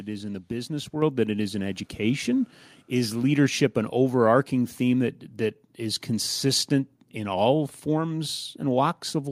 it is in the business world, than it is in education? Is leadership an overarching theme that, that is consistent in all forms and walks of